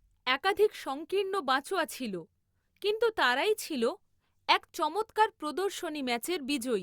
একাধিক সঙ্কীর্ণ বাঁচোয়া ছিল, কিন্তু তারাই ছিল এক চমৎকার প্রদর্শনী ম্যাচের বিজয়ী।